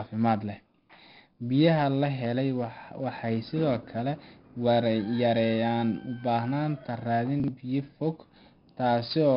caafimaad leh. Biyaha la helay waxay sidoo kale yareeyeen u baahnaanta raadin biyo fog fog, taasoo